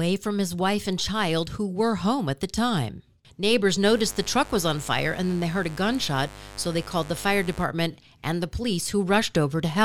from his wife and child who were home at the time. Neighbors noticed the truck was on fire and then they heard a gunshot, so they called the fire department and the police, who rushed over to